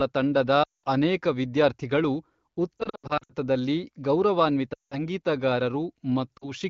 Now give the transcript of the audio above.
ತಂಡದ ಅನೇಕ ವಿದ್ಯಾರ್ಥಿಗಳು ಉತ್ತರ ಭಾರತದಲ್ಲಿ ಗೌರವಾನ್ವಿತ ಸಂಗೀತಗಾರರು ಮತ್ತು